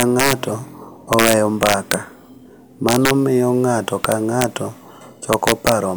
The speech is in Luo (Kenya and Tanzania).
ng’ato oweyo mbaka, mano miyo ng’ato ka ng’ato choko paro